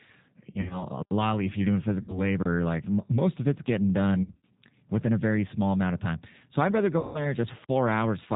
you know, a lolly if you're doing physical labor, like m- most of it's getting done within a very small amount of time. So I'd rather go just four hours